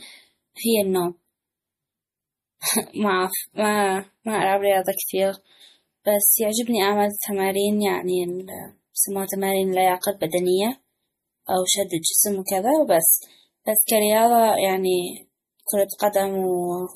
هي النوم معف ما ما العب رياضة كثيغ معف بس يعجبني اعمل تمارين يعني يسموها تمارين اللياقة البدنية او شد الجسم وهذا وبس بس كرياضة يعني كرة قدم و